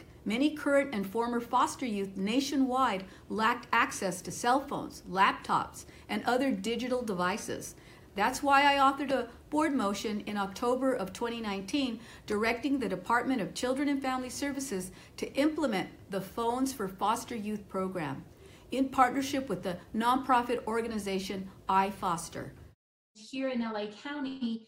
many current and former foster youth nationwide lacked access to cell phones, laptops, and other digital devices, that's why I authored a board motion in October of 2019 directing the Department of Children and Family Services to implement the Phones for Foster Youth program in partnership with the nonprofit organization iFoster. Here in LA County,